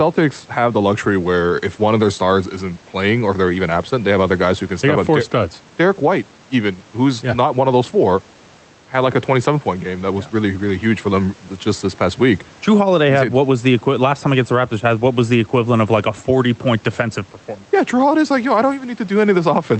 Celtics have the luxury where if one of their stars isn't playing or if they're even absent, they have other guys who can step up. Four Der- studs. Derrick White, even who's yeah. not one of those four, had like a 27 point game that was yeah. really really huge for them just this past week. Jrue, Holiday had what was the equi- last time against the Raptors had what was the equivalent of like a 40 point defensive performance. Yeah, Jrue Holiday's like, yo, I don't even need to do any of this offense